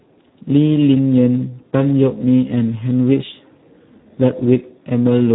Lee Ling Yen Tan Yeok Nee and Heinrich Ludwig Emil